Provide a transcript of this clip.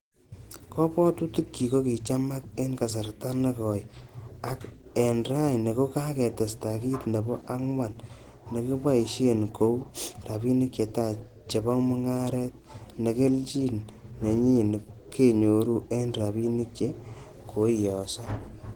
Kobwotutikyik ko kichamak en kasarta nekoi ak en raini ko kakitesta kit nebo angwan nekiboishie kou ,rabinik chetai chebo mungaret-Ne kelchin nenyin kenyoru en rabinik che koiyoso.